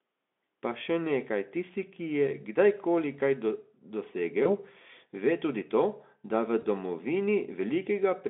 Pa še nekaj, tisti, ki je kdajkoli kaj dosegel, ve tudi to, da v domovini velikega